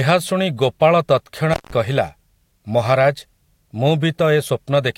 ଏହା ଶୁଣି ଗୋପାଳ ତତକ୍ଷଣାତ୍ କହିଲା, ମହାରାଜ୍, ମୁଁ ବି ତ'ଏ ସ୍ୱପ୍ନ